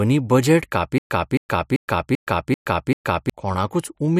budget कापीत कोणाकूच